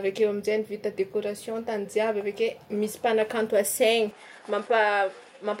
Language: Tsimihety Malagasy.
avy akeo amin-jainy vita décoration tany jiaby avy ake misy mpanakanto asaigny mampa-